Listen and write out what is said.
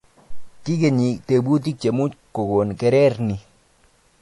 Kikenyi tebutik chemuch kokon kerer ni